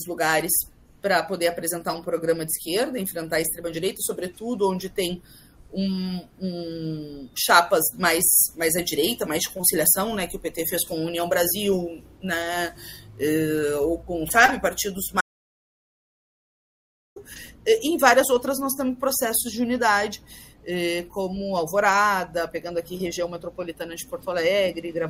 lugares para poder apresentar um programa de esquerda, enfrentar a extrema-direita, sobretudo onde tem um, um, chapas mais, mais à direita, mais de conciliação, né, que o PT fez com a União Brasil, né, uh, ou com, sabe, partidos e em várias outras nós temos processos de unidade é, como Alvorada, pegando aqui região metropolitana de Porto Alegre,